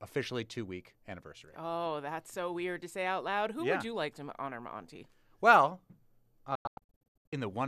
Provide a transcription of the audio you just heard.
officially two week anniversary. Oh, that's so weird to say out loud. Who yeah. would you like to honor Monte? Well, uh, in the one